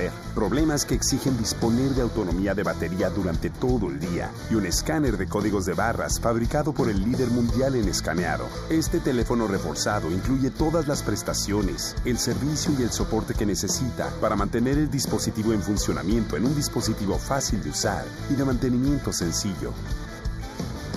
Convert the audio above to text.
Problemas que exigen disponer de autonomía de batería durante todo el día y un escáner de códigos de barras fabricado por el líder mundial en escaneado. Este teléfono reforzado incluye todas las prestaciones, el servicio y el soporte que necesita para mantener el dispositivo en funcionamiento en un dispositivo fácil de usar y de mantenimiento sencillo.